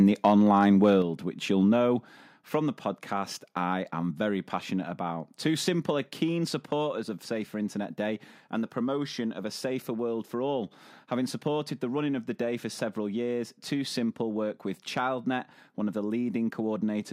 the online world, which you'll know from the podcast I am very passionate about. 2Simple, are keen supporters of Safer Internet Day and the promotion of a safer world for all. Having supported the running of the day for several years, 2Simple work with ChildNet, one of the leading coordinators